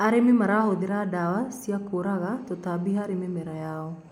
arĩmi marahuthira mandawa ma kuraga tũtambi harĩ mĩmera yao